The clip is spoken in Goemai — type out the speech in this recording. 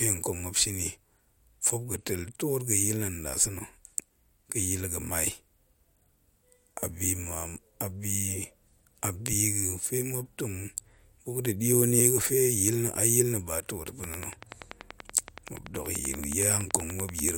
pennkong muop iri toop ga̱ tel tuot ga̱yil na̱ nda sa̱na̱ ga̱yil ga̱mai, abi abi ga̱fe muop tang da̱ duo ga̱ fe yil na̱ a yil ga̱fe muop tong buk da̱ tuot, ba too ta̱ pa̱na̱nna̱, muop dok yil iya nkong muop yir,